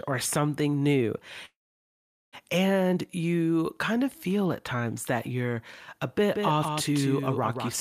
or something new, and you kind of feel at times that you're a bit off to a rocky start, or